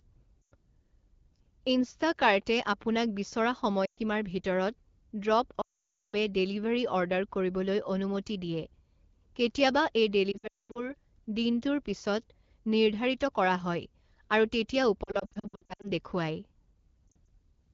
ইনষ্টাকাৰ্টে আপোনাক বিচৰা সময়সীমাৰ ভিতৰত ড্ৰপ বাবে ডেলিভাৰী অৰ্ডাৰ কৰিবলৈ অনুমতি দিয়ে কেতিয়াবা এই ডেলিভাৰীবোৰ দিনটোৰ পিছত নিৰ্ধাৰিত কৰা হয় আৰু তেতিয়া উপলব্ধ বুটাম দেখুৱায়।